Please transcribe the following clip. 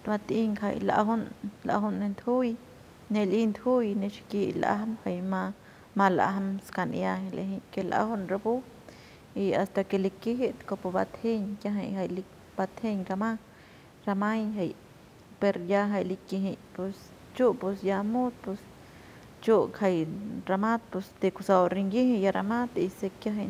bat'ey ngajay l'ajaun l'ajaun ne ndujuy ne l'i ndujuy ne xiki l'ajam jay ma jay ma l'ajam skan'ia l'eje que l'ajaun rapu y asta que likijit kujupu bat'tjeiñ kiajay jay bat'tjeiñ rama ramay jay per ya jay likijik pus chu pus ya mut pus chu kjay ramat kjay de kusau rinyiji ya ramat y se kiajay